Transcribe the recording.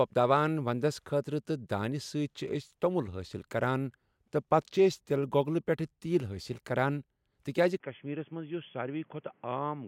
وۄپداوان وَندَس خٲطٕر تہٕ دانہِ سۭتۍ چھِ أسۍ توٚمُل حٲصِل کَران تہٕ پَتہٕ چھُ أسہِ تِل گۄگلہٕ پٮ۪ٹھ تیٖل حٲصِل کَران تِکیٛازِ کَشمیٖرَس منٛز یُس ساروٕے کھۄتہٕ عام